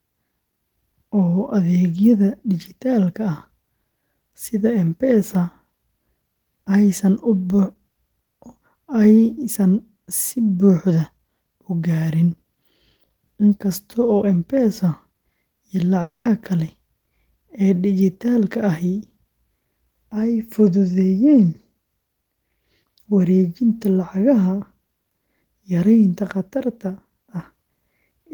oo adeegyada dijitaalka ah sida M-Pesa aysan si buuxda u gaarin. Inkasta oo M-Pesa iyo lacagaha kale ee dijitaalka ahi ay fududeeyeen wareejinta lacagaha, yareeyeen khatarta ah